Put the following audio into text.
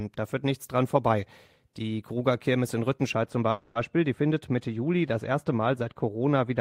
Da führt nichts dran vorbei. Die Kruger Kirmes in Rüttenscheid zum Beispiel, die findet Mitte Juli das erste Mal seit Corona wieder normal